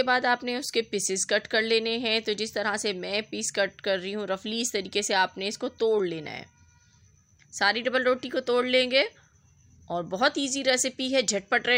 बाद आपने उसके पीसेस कट कर लेने हैं तो जिस तरह से मैं पीस कट कर रही हूँ रफली इस तरीके से आपने इसको तोड़ लेना है सारी डबल रोटी को तोड़ लेंगे और बहुत इजी रेसिपी है झटपट